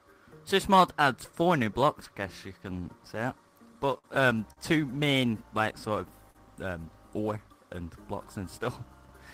So this mod adds four new blocks, I guess you can say that. But um, two main like sort of um, ore and blocks and stuff.